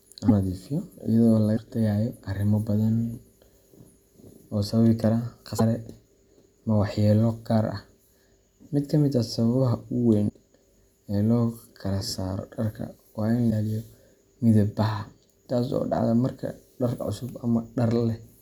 ah nadiifiyo iyadoo laga hortagayo arrimo badan oo sababi kara khasaare ama waxyeello gaar ah. Mid ka mid ah sababaha ugu weyn ee loo kala saaro dharka waa in ilaaliyo midab baxa, taas oo dhacda marka dhar cusub ama dhar leh